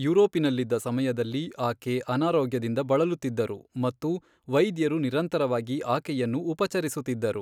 ಯುರೋಪಿನಲ್ಲಿದ್ದ ಸಮಯದಲ್ಲಿ, ಆಕೆ ಅನಾರೋಗ್ಯದಿಂದ ಬಳಲುತ್ತಿದ್ದರು ಮತ್ತು ವೈದ್ಯರು ನಿರಂತರವಾಗಿ ಆಕೆಯನ್ನು ಉಪಚರಿಸುತ್ತಿದ್ದರು.